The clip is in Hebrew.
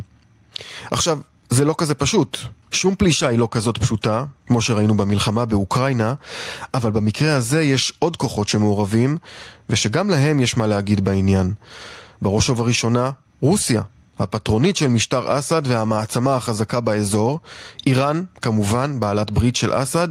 עכשיו, זה לא כזה פשוט. שום פלישה היא לא כזאת פשוטה, כמו שראינו במלחמה באוקראינה, אבל במקרה הזה יש עוד כוחות שמעורבים, ושגם להם יש מה להגיד בעניין. בראש ובראשונה, רוסיה, הפטרונית של משטר אסד והמעצמה החזקה באזור, איראן, כמובן, בעלת ברית של אסד,